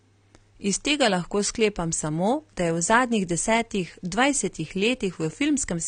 Iz tega lahko sklepam samo, da je v zadnjih desetih, dvajsetih letih v filmskem